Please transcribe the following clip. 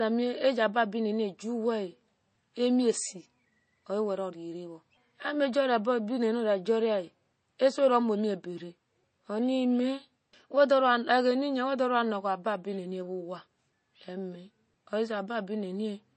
adime agababinin gewea amisiowew elelevo emigibabinini gewea asoremume bare onmi egenin wedoyale ababinini uwa emi ozea ababinini